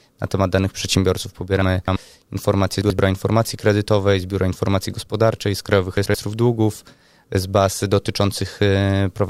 na temat danych przedsiębiorców. Pobieramy informacje z Biura Informacji Kredytowej, z Biura Informacji Gospodarczej, z Krajowych Rejestrów Długów, z baz dotyczących e,